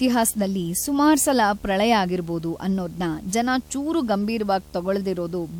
ಇತಿಹಾಸ್ದಲ್ಲಿ ಸುಮಾರ್ಸಲ ಪ್ರಳಯ ಆಗಿರ್ಬೋದು ಅನ್ನೋದ್ನ ಜನ ಚೂರೂ ಗಂಭೀರ್ವಾಗ್‌ ತಗೊಳ್ದಿರೋದು